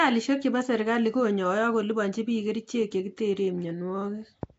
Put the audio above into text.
Sipitalisiek cho mobo serikali ko nyoe ak kolipanchi biik kerichek chekitern myonwokik